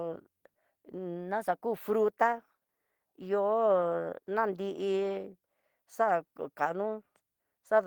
naxaku fruta ihó nanri xa kano xa